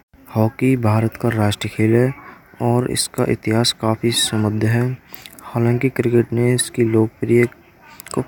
हॉकी भारत का राष्ट्रीय खेल है। और इसका इतिहास का भी संबंध है। हांलाकि क्रिकेट में इसकी लोकप्रियता को